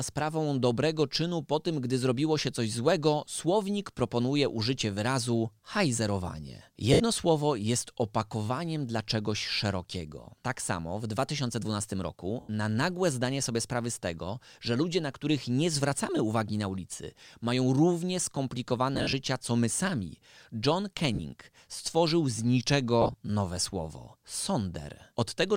sprawą dobrego czynu po tym, gdy zrobiło się coś złego, słownik proponuje użycie wyrazu hajzerowanie. Jedno słowo jest opakowaniem dla czegoś szerokiego. Tak samo w 2012 roku na nagłe zdanie sobie sprawy z tego, że ludzie, na których nie zwracamy uwagi na ulicy, mają równie skomplikowane życia co my sami. John Kenning stworzył z niczego niczego nowe słowo sonder. Od tego